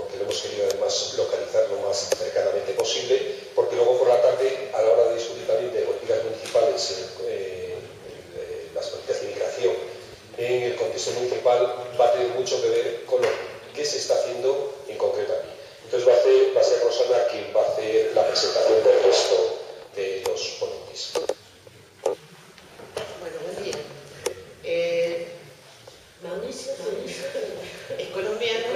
porque lo hemos querido además localizar lo más cercanamente posible, porque luego por la tarde, a la hora de discutir eh, las políticas de migración en el contexto municipal va a tener mucho que ver con lo